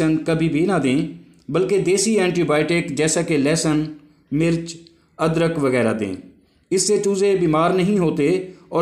कभी भी ना दें बल्कि देसी एंटीबायोटिक जैसा कि लहसुन मिर्च अदरक वगैरह दें इससे चूज़े बीमार नहीं होते और